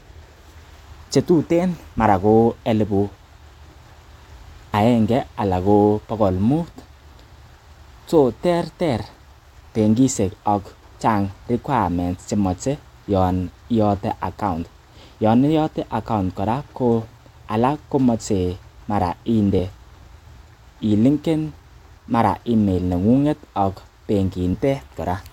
che tuten, mara ko elibu agenge anan ko bogol mut so terter bengishek ago chang requirements chemoche yon iyote account yon iyote account kora ko alak komoch emara inde ilinken mara email neng'ung ak benginitet kora.